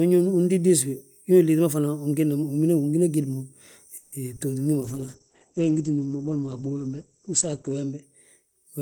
unan yaa undidisi wi wina liiti ma fana win gina géd mo, hee btootin bi ma fana, wee ngiti núm mo boli mo a bóo wembe, hu saagti wembe, wi